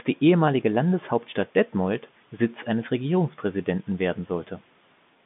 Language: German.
die ehemalige Landeshauptstadt Detmold Sitz eines Regierungspräsidenten werden sollte.